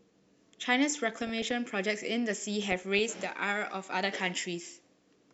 China's reclamation projects in the sea have raised the ire of other countries